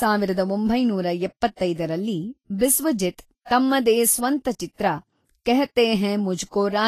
೧೯೭೫ರಲ್ಲಿ ಬಿಸ್ವಜಿತ್ ತಮ್ಮದೇ ಸ್ವಂತ ಚಿತ್ರ ಖಹೆತೇ ಹೇ ಮುಜ್ಕೋ